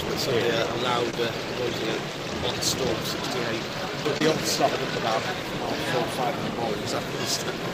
but suddenly a, a louder, noisier hot, storm 68. But the all started up about 4 or 5 in the morning, so I think it's a